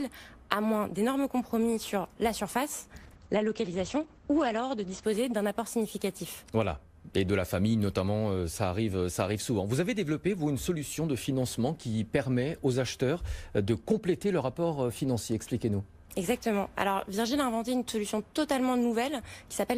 à moins d'énormes compromis sur la surface, la localisation, ou alors de disposer d'un apport significatif. Voilà, et de la famille notamment, euh, ça arrive, euh, ça arrive souvent. Vous avez développé, vous, une solution de financement qui permet aux acheteurs euh, de compléter leur apport financier. Expliquez-nous. Exactement. Alors Virgile a inventé une solution totalement nouvelle qui s'appelle